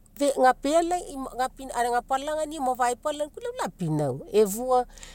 kai lau lapinauga efua